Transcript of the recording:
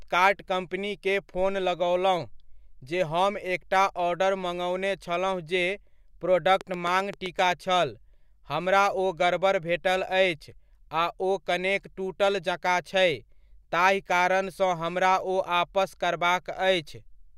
Flipkart कम्पनीकेँ phone लगओलहुँ, जे हम एकटा ऑर्डर मङ्ओने छलहुँ जे प्रोडॅक्ट माङ टीका छल, हमरा ओ गड़बड़ भेटल अछि आ ओ कनेक टुटल जकाँ छै, ताहि कारण सँ हमरा ओ आपस करबाक अछि।